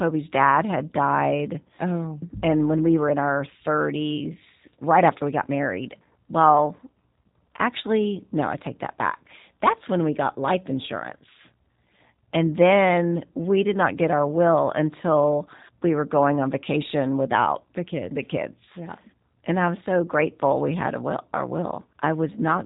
Toby's dad had died. Oh. And when we were in our 30s, right after we got married, well, actually, no, I take that back. That's when we got life insurance. And then we did not get our will until we were going on vacation without the kids. The kids. Yeah. And I was so grateful we had a will, our will. I was not